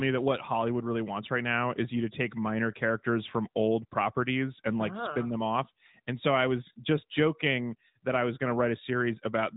me that what Hollywood really wants right now is you to take minor characters from old properties and like spin ah. them off. And so I was just joking that I was going to write a series about